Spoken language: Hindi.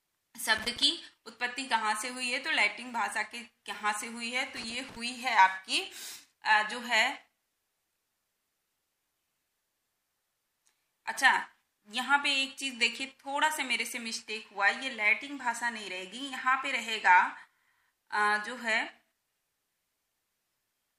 शब्द की उत्पत्ति कहाँ से हुई है तो लैटिन भाषा के कहाँ से हुई है तो ये हुई है आपकी जो है अच्छा यहाँ पे एक चीज़ देखिए थोड़ा सा मेरे से मिस्टेक हुआ ये लैटिन भाषा नहीं रहेगी यहाँ पे रहेगा आ, जो है